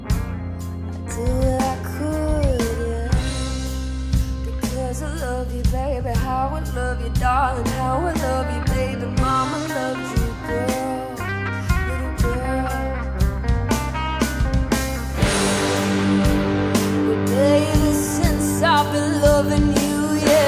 I did what I could, yeah. Because I love you, baby. How I love you, darling. How I love you, baby. Mama loves you, girl.